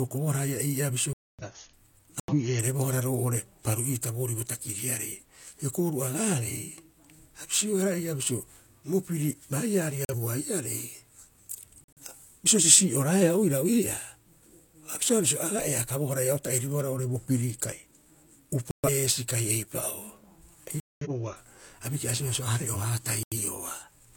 hokobohara haia ii'aa bisio a rui'eerebohara roo'ore paruu'iita boori bo takiriarei. Hioko'i oru agaarei a bisioehara ii'aa bisio bo piri baiia ariabuaiarei, bisio sisii'oraeaa oirau ii'aa, a bisio bisio a aga eakabohara ia o ta'iribohara oo'ore bo piri kai, upa eesii kai eipa oo. Ii'oo hioko'i ua, ha biki'asi husi bisio hare'oohaa tahi ii'oo aa.